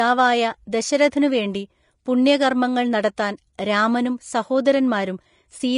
പിതാവായ ദശരഥനുവേണ്ടി പുണ്യകർമങ്ങൾ നടത്താൻ രാമനും സഹോദരന്മാരും